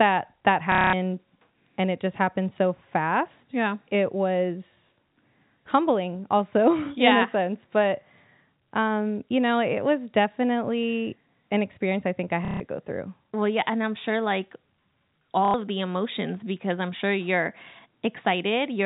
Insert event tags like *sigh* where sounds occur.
that that happened and it just happened so fast, yeah, it was humbling also yeah. *laughs* in a sense. But um, you know, it was definitely an experience I think I had to go through. Well, yeah, and I'm sure like all of the emotions because I'm sure you're excited,